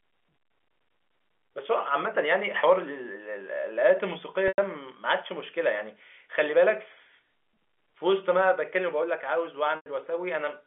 بس هو عامة يعني حوار ال- ال- ال- الآلات الموسيقية ده م- ما عادش مشكلة يعني خلي بالك ف- في وسط ما بتكلم وبقول لك عاوز واعمل واسوي انا